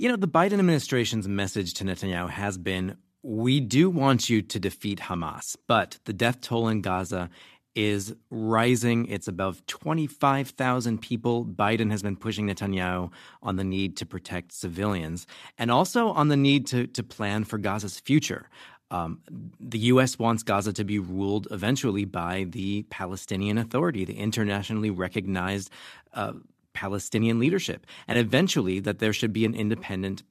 You know, the Biden administration's message to Netanyahu has been we do want you to defeat Hamas, but the death toll in Gaza is rising. It's above 25,000 people. Biden has been pushing Netanyahu on the need to protect civilians and also on the need to, to plan for Gaza's future. Um, the U.S. wants Gaza to be ruled eventually by the Palestinian Authority, the internationally recognized uh, Palestinian leadership, and eventually that there should be an independent